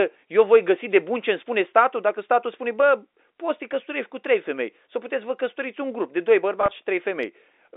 eu voi găsi de bun ce îmi spune statul dacă statul spune, bă, poți să te căsătorești cu trei femei să puteți vă căsătoriți un grup de doi bărbați și trei femei